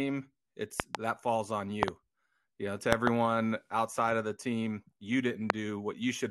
team, it's that falls on you. You know, to everyone outside of the team, you didn't do what you should